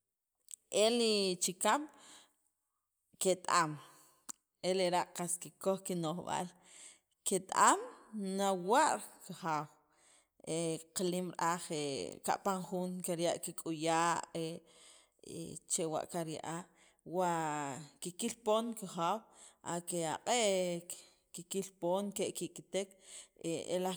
e li chikap ket am, e lera' qas kikkoj kino'jb'aal, ket- am nawa' kijaw he qilim ra'aj he kapan jun kirya'a ki'kuya', he chewa' kirya'a, wa kikil poon kajaw ake'aq'ek kikil poon, keki'kkitek e laj